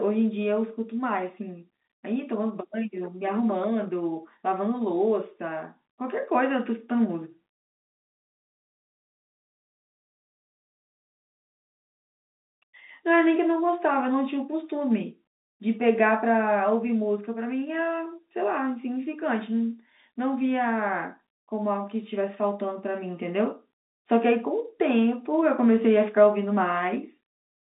hoje em dia eu escuto mais, assim. Aí, tomando banho, me arrumando, lavando louça, qualquer coisa, eu tô escutando música. Não era nem que eu não gostava, eu não tinha o costume de pegar pra ouvir música. Pra mim era, sei lá, insignificante. Não, não via como algo que estivesse faltando pra mim, entendeu? Só que aí com o tempo eu comecei a ficar ouvindo mais.